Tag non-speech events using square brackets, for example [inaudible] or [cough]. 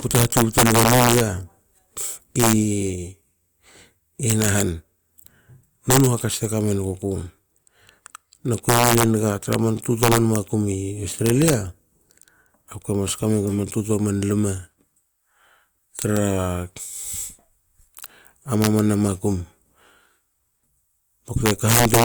bakute hatubute naga ni niga i [hesitation] hana han. noniu hakats teka menguku. Nakue ngile naga tra mna tuta man makum i australia, akue mas kamenga man tutua man lma tra mamana makum, akue ka haniga